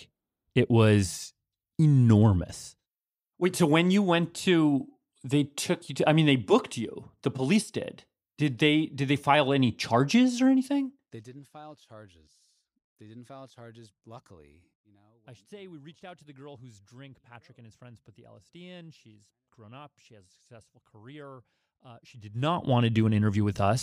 it was enormous. Wait, so when you went to they took you to i mean they booked you the police did did they did they file any charges or anything they didn't file charges they didn't file charges luckily you know i should say we reached out to the girl whose drink patrick and his friends put the lsd in she's grown up she has a successful career uh, she did not want to do an interview with us